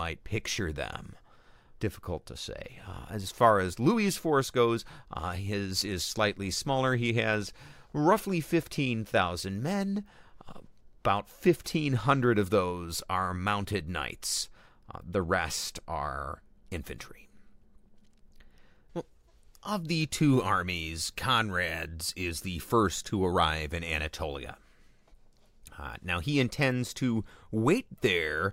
might picture them. Difficult to say. Uh, as far as Louis's force goes, uh, his is slightly smaller. He has roughly 15,000 men. Uh, about 1,500 of those are mounted knights, uh, the rest are infantry. Well, of the two armies, Conrad's is the first to arrive in Anatolia. Now, he intends to wait there